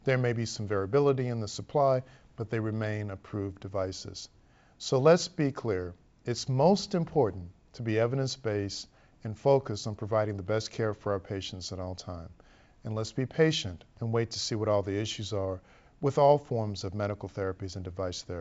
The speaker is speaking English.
There may be some variability in the supply, but they remain approved devices. So let's be clear it's most important to be evidence based and focused on providing the best care for our patients at all time. And let's be patient and wait to see what all the issues are with all forms of medical therapies and device